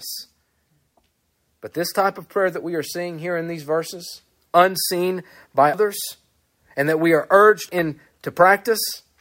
But this type of prayer that we are seeing here in these verses, unseen by others, and that we are urged into practice,